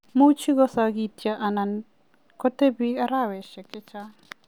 Much ko sokityo anan ko tebi araweshek chechang'.